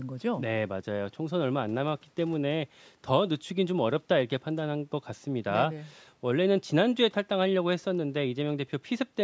거죠? 네, 맞아요. 총선 얼마 안 남았기 때문에 더 늦추긴 좀 어렵다 이렇게 판단한 것 같습니다. 네네. 네. 원래는 지난주에 탈당하려고 했었는데 이재명 대표 피습